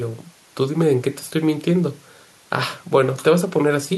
yo, tú dime en qué te estoy mintiendo. Ah, bueno, te vas a poner así,